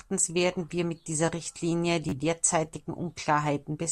Erachtens werden wir mit dieser Richtlinie die derzeitigen Unklarheiten